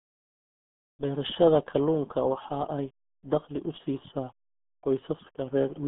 Beerashada kalluunka waxa ay dakhli u siisaa qoysaska reer